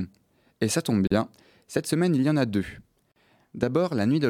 Et ça tombe bien, cette semaine il y en a deux. D'abord, la nuit de